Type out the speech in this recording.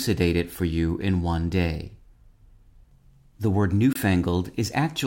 elucidate it for you in one day. The word newfangled is actually